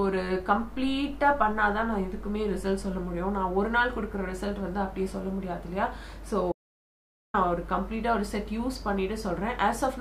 ஒரு கம்ப்ளீட்டாக பண்ணால் தான் நான் எதுக்குமே ரிசல்ட் சொல்ல முடியும் நான் ஒரு நாள் கொடுக்குற ரிசல்ட் வந்து அப்படியே சொல்ல முடியாது இல்லையா ஸோ நான் ஒரு கம்ப்ளீட்டாக ஒரு செட் யூஸ் பண்ணிவிட்டு சொல்கிறேன் ஆஸ் ஆஃப்